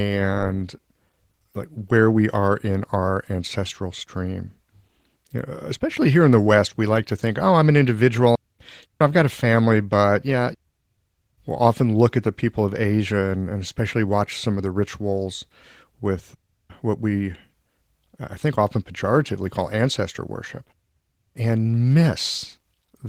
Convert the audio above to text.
and like where we are in our ancestral stream. You know, especially here in the West, we like to think, "Oh, I'm an individual. I've got a family, but yeah, we'll often look at the people of Asia and, and especially watch some of the rituals with what we, I think, often pejoratively call ancestor worship and miss